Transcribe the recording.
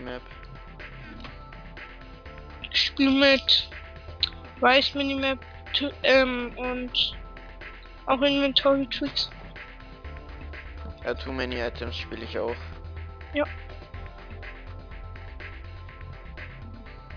Ich spiele mit Weiß Minimap ähm, und auch Inventory Tricks. Ja, Too Many Items spiele ich auch. Ja.